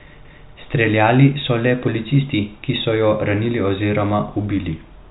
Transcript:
Streljali so le policisti, ki so jo ranili oziroma ubili.